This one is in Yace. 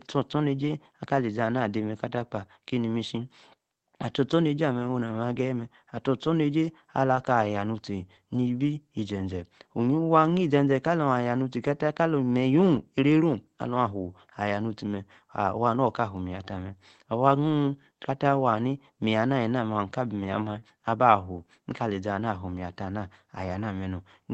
ostornejie, kali- izana de mme katali-kpa kim, nimisi, attor ostornejie mme onno, na me ageyi mme, attor- ostornejie, aka- aya-nu tie, ni-ibi-izezee, waa, nne- zezee, kaloon aya- nnu- tie katah, kaloon, meryor, aray-ruu, aluu afuu, aya u nnu- tie mme, ah, waha- nu- ka afuu- meryin- ta- mme, awor, annuu ka-tah, waa, haa-ni meryin-ana-ali-na mme, aba, afuu, kali- izana, afuu meryin- ata- na, ayaa- na mme numm-